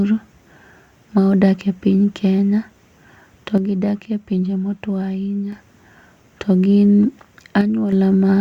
ma odake piny Kenya to gidake pinje motuo ainya to gin anyuola ma